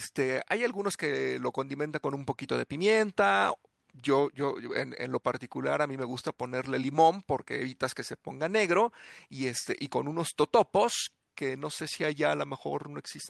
Este, hay algunos que lo condimentan con un poquito de pimienta. Yo, yo, yo en, en lo particular, a mí me gusta ponerle limón porque evitas que se ponga negro y este, y con unos totopos que no sé si allá a lo mejor no existan